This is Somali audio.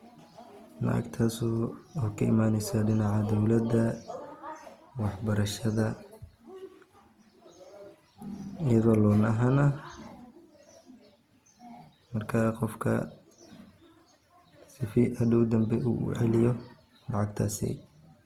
lacagtaas oo kaai maate danka dowlada wax barashada si hadoow uu ubixin